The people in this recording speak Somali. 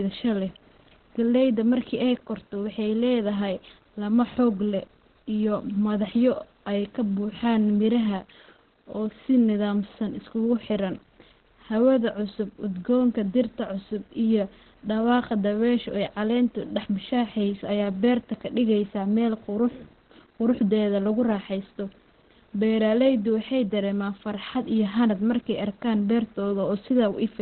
jiidasho leh. Galleyda marka ay korto, waxay leedahay laamo xoog leh iyo madaxyo ay ka buuxaan miraha oo si nidaamsan isugu xiran. Hawada cusub, udgoonka dhirta cusub, iyo dhawaaqa dabaysha oo caleenta dhex mushaaxaysa ayaa beerta ka dhigaya meel quruxdeeda lagu raaxaysto. Beeraleydu waxay dareemaan farxad iyo hanad markay arkaan beertooda oo sidan u